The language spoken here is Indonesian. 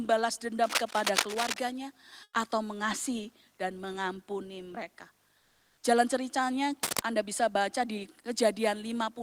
membalas dendam kepada keluarganya, atau mengasihi dan mengampuni mereka. Jalan ceritanya Anda bisa baca di kejadian 50